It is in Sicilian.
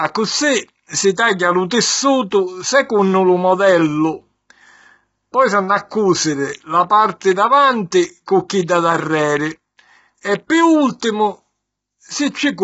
Accussì si tàgghia lu tissutu secunnu lu modellu. Poi s'hannu a cùsiri la parti davanti cu chidda darreri e pi ùltimu si ci